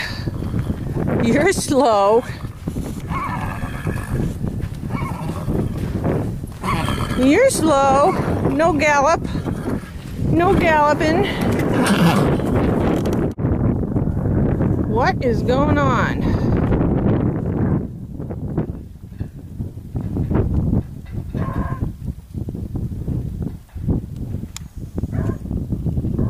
You're slow. You're slow. No gallop. No galloping. What is going on?